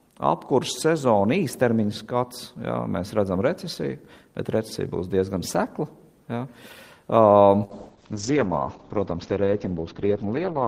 apkursu sezonu īstermiņa skats, jā, mēs redzam recesiju, bet recesija būs diezgan sekla Ja? Um, ziemā, protams, tie rēķini būs krietni lielāki,